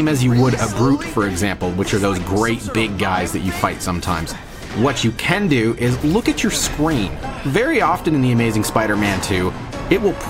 as you would a Brute, for example, which are those great big guys that you fight sometimes. What you can do is look at your screen. Very often in The Amazing Spider-Man 2, it will